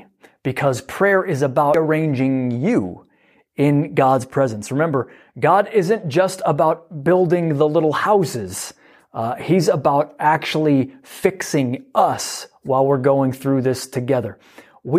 because prayer is about rearranging you in God's presence. Remember, God isn't just about building the little houses. Uh, he's about actually fixing us while we're going through this together. We